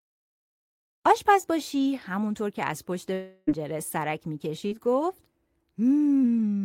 آشپز باشی همونطور که از پشت پنجره سرک میکشید گفت